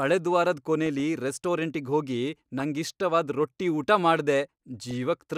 ಕಳೆದ್ವಾರದ್ ಕೊನೇಲಿ ರೆಸ್ಟೋರಂಟಿಗ್ ಹೋಗಿ ನಂಗಿಷ್ಟವಾದ್ ರೊಟ್ಟಿ ಊಟ ಮಾಡ್ದೆ, ಜೀವಕ್